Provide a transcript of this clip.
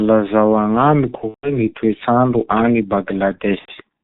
lazalazao agnamiko gny toetsandro agny Bangladesy?